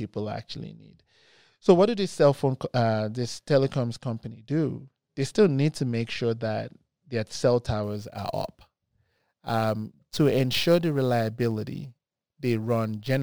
people actually need so what do these cell phone uh, this telecoms company do they still need to make sure that their cell towers are up um, to ensure the reliability they run